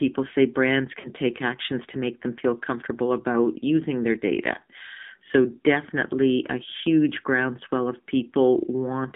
people say brands can take actions to make them feel comfortable about using their data. So, definitely a huge groundswell of people wanting